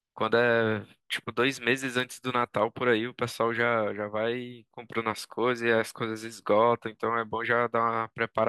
quando é, tipo, dois meses antes do Natal por aí, o pessoal já, já vai comprando as coisas e as coisas esgotam, então é bom já dar uma preparada